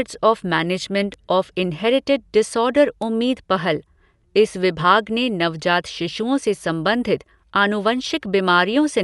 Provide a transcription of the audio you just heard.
of management of inherited disorder उम्मीद पहलः इस विभाग ने नवजात शिशुओं से संबंधित आनुवंशिक बीमारियों से